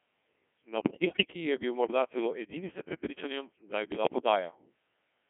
Na Bonifiki je bil morda celo edini s prepričanjem, da je bila podaja.